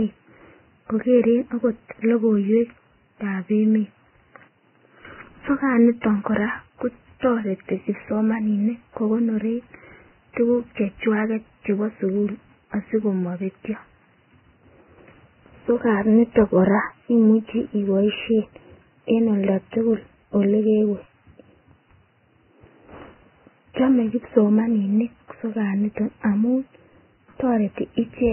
kokeren. Okot lokoiwekab emet. Sokat niton koraaa kotoreti kipsomaninik kokonoren tukuk chechwaket chemo sukul asikomopetyo niton Koraa imuche iboishen en olda tukul olekewe. Chome kipsomaninik sokat niton amun toreti ichek